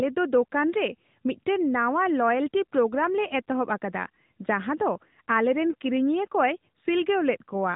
ᱫᱚ ᱫᱳᱠᱟᱱ ᱨᱮ ᱢᱤᱫᱴᱟᱝ ᱱᱟᱶᱟ ᱞᱚᱭᱮᱞᱴᱤ ᱯᱨᱳᱜᱨᱟᱢ ᱞᱮ ᱮᱛᱚᱦᱚᱵ ᱟᱠᱟᱫᱟ ᱡᱟᱦᱟᱸ ᱫᱚ ᱟᱞᱮᱨᱮᱱ ᱠᱤᱨᱤᱧᱤᱭᱟᱹ ᱠᱚᱭ ᱥᱤᱞᱜᱟᱹᱣ ᱞᱮᱫ ᱠᱚᱣᱟ